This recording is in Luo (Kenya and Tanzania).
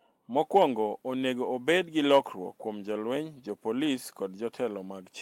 ""...mokwongo onego obed gi lokruok kuom jolweny, jopolisi kod jotelo mag